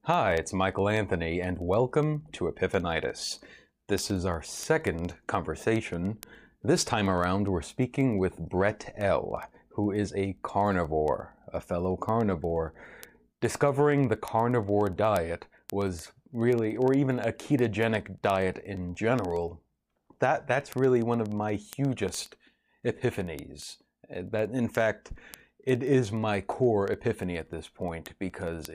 Hi, it's Michael Anthony, and welcome to Epiphanitis. This is our second conversation. This time around, we're speaking with Brett L., who is a carnivore, a fellow carnivore. Discovering the carnivore diet was really, or even a ketogenic diet in general, that, that's really one of my hugest epiphanies. That, in fact, it is my core epiphany at this point because